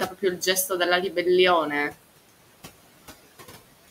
proprio il gesto della ribellione.